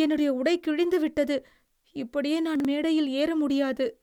என்னுடைய உடை கிழிந்து விட்டது. இப்படியே நான் மேடையில் ஏற முடியாது.